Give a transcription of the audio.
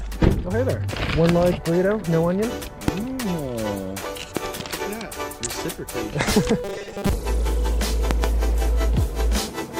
One large burrito, no onion? Oh, yeah, reciprocate.